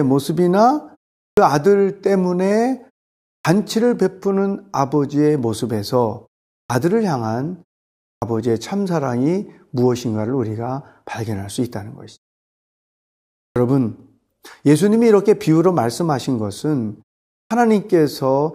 모습이나 그 아들 때문에 잔치를 베푸는 아버지의 모습에서 아들을 향한 아버지의 참사랑이 무엇인가를 우리가 발견할 수 있다는 것이죠. 여러분, 예수님이 이렇게 비유로 말씀하신 것은 하나님께서